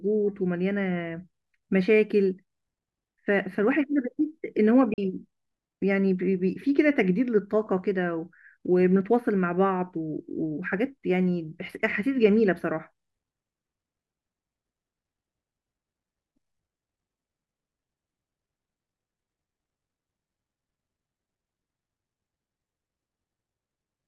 ضغوط ومليانه مشاكل ف... فالواحد كده بيحس ان هو بي يعني بي... بي... في كده تجديد للطاقه كده و... وبنتواصل مع بعض و... وحاجات يعني بحس- احاسيس جميله بصراحه